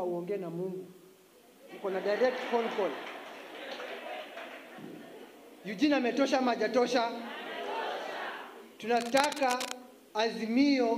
uongee na Mungu. Uko na direct phone call. Eugene ametosha ama hajatosha? Tunataka Azimio